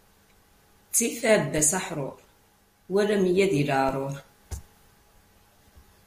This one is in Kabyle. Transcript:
Ttif aɛebbas aḥṛuṛ, wala meyya di leɛṛuṛ.